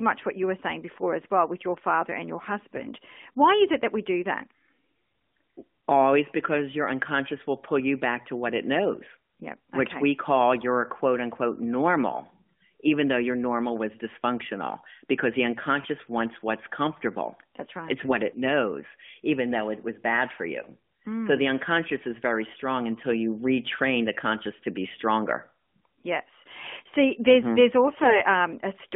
much what you were saying before as well with your father and your husband. Why is it that we do that? always because your unconscious will pull you back to what it knows. Yep. Okay. Which we call your quote unquote normal, even though your normal was dysfunctional, because the unconscious wants what's comfortable. That's right. It's what it knows, even though it was bad for you. Mm. So the unconscious is very strong until you retrain the conscious to be stronger. Yes. See, there's mm-hmm. there's also um, a